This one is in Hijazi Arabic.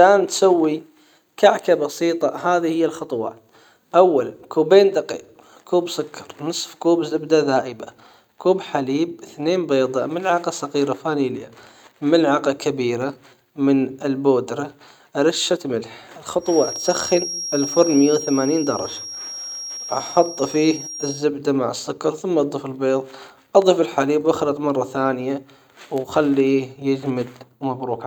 عشان تسوي كعكة بسيطة هذي هي الخطوات اولا كوبين دقيق كوب سكر نصف كوب زبدة ذائبة كوب حليب اثنين بيضة ملعقة صغيرة فانيليا ملعقة كبيرة من البودرة رشة ملح الخطوات سخن الفرن مئة وثمانين درجة احطه فيه الزبدة مع السكر ثم اضف البيظ اضيف الحليب واخلط مرة ثانية واخليه يجمد ومبروك